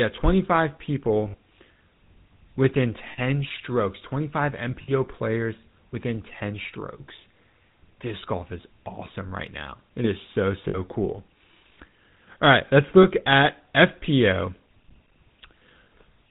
25 people within 10 strokes, 25 MPO players within 10 strokes disc golf is awesome right now. It is so, so cool. All right, let's look at FPO.